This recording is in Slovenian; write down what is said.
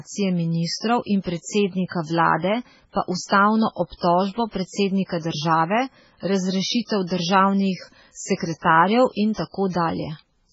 ministrov in predsednika vlade pa ustavno obtožbo predsednika države, razrešitev državnih sekretarjev in tako dalje.